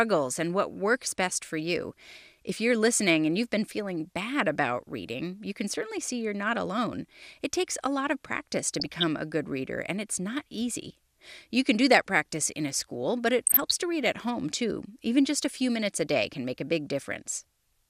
and what works best for you. If you're listening and you've been feeling bad about reading, you can certainly see you're not alone. It takes a lot of practice to become a good reader, and it's not easy. You can do that practice in a school, but it helps to read at home too. Even just a few minutes a day can make a big difference.